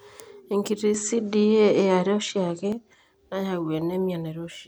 Enkiti CDA eare eoshiake nayau anemia nairoshi.